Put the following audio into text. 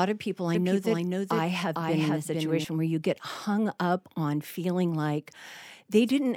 of people, I know that I have been in the situation where you get hung up on feeling like, they didn't